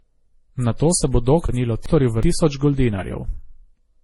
Nato se bo doktorju vrnilo tisoč goldinarjev.